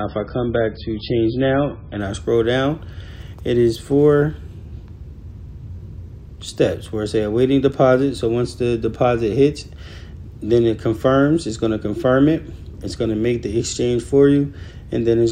if I come back to change now and I scroll down, it is four steps where I say awaiting deposit. So once the deposit hits, then it confirms, it's gonna confirm it. It's gonna make the exchange for you and then it's